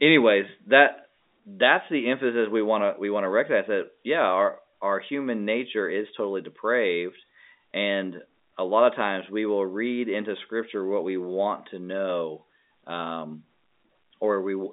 anyways that that's the emphasis we want to we want to recognize that yeah our our human nature is totally depraved and a lot of times we will read into scripture what we want to know um, or we